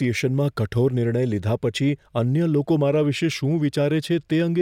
એસોસિએશનમાં કઠોર નિર્ણય લીધા પછી અન્ય લોકો મારા વિશે શું વિચારે છે તે અંગે